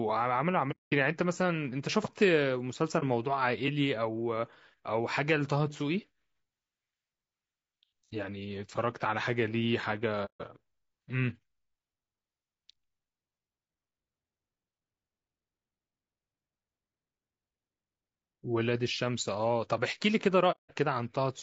وعملوا اعمال كتير يعني انت مثلا انت شفت مسلسل موضوع عائلي او او حاجه لطه دسوقي يعني اتفرجت على حاجه ليه حاجه امم ولاد الشمس اه طب احكي لي كده رايك كده عن طه